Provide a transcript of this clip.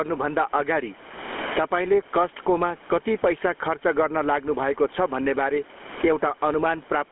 गर्नुभन्दा अगाडि, तपाईँले कस्टकोमा कति पैसा खर्च गर्न लाग्नुभएको छ भन्नेबारे एउटा अनुमान प्राप्त